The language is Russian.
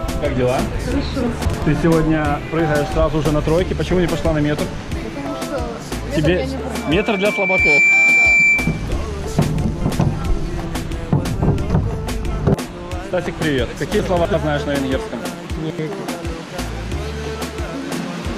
Как дела? Хорошо. Ты сегодня прыгаешь сразу же на тройке. Почему не пошла на метр? Потому что метр Тебе... метр для слабаков. Стасик, привет. Какие ты слова знаешь на венгерском? Никаких.